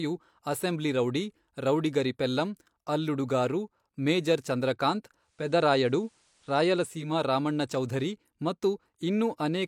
assembly Rowdy, Rowdygari Pellam, Alludu Garu, Major Chandrakanth, Pedarayudu, Rayalaseema Ramanna Chowdary ಮತ್ತು ಇನ್ನೂ ಅನೇಕ